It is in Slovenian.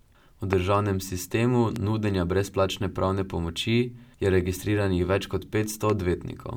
V državnem sistemu nudenja brezplačne pravne pomoči je registriranih več kot petsto odvetnikov.